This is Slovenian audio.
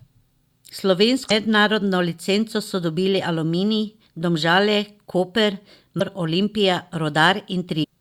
Slovensko mednarodno licenco so dobili Aluminij, Domžale, Koper, Olimpija, Rudar in